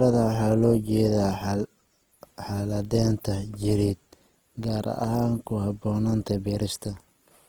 carrada waxaa loola jeedaa xaaladdeeda jireed, gaar ahaan ku habboonaanta beerista.